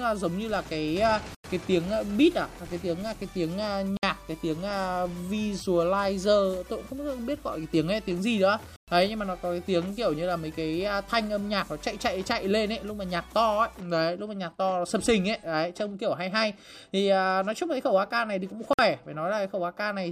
à, giống như là cái à, cái tiếng à, beat à? à cái tiếng cái à, tiếng nhạc cái tiếng visualizer tôi cũng không biết gọi cái tiếng ấy tiếng gì đó, đấy nhưng mà nó có cái tiếng kiểu như là mấy cái thanh âm nhạc nó chạy chạy chạy lên ấy lúc mà nhạc to ấy đấy lúc mà nhạc to nó sầm sình ấy đấy trông kiểu hay hay thì à, nói chung cái khẩu AK này thì cũng khỏe phải nói là cái khẩu AK này